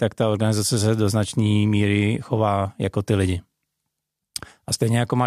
tak ta organizace se do značné míry chová jako ty lidi. A stejně jako máš